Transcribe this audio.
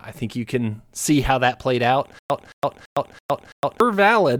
I think you can see how that played out. valid,